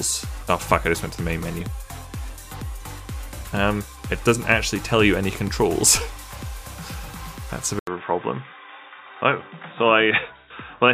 Oh, fuck, I just went to the main menu. Um, it doesn't actually tell you any controls. That's a bit of a problem. Oh, so I... when I